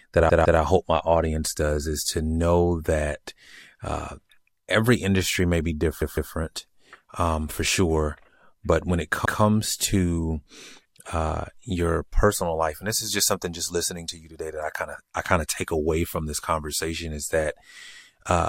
that I hope my audience does is to know that uh, every industry may be different, um, for sure, but when it comes to uh, your personal life, and this is just something just listening to you today that I kind of I kind of take away from this conversation is that uh,